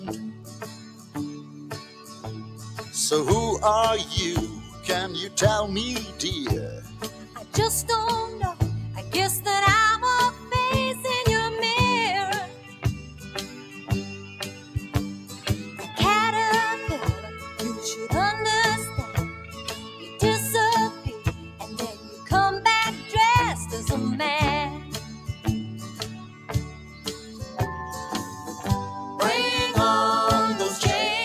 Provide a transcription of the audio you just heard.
So who are you? Can you tell me